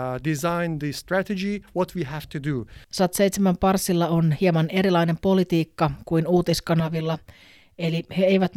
uh, designed the strategy what we have to do. Satseitsemän parsilla on hieman erilainen politiikka kuin uutiskanavilla. Eli he eivät